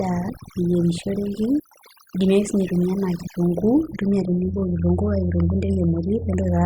endaa eyierishoreki idimi ake ninye aitumia enaa kitunguu intumia tenebo okitunguu kake kitunguu interie emoti nintoki taa